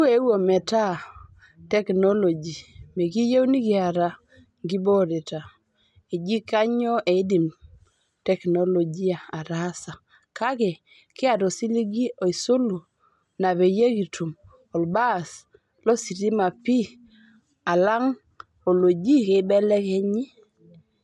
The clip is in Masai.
eeuo metaa teknoloji mekiyieu nikiata nkibooreta ejii kanyioo eidim (teknoloji) ataasa, kake kiata osiligi oisulu naapeyie kitum olbaas lositima pii alanga oloji keibelekenyi."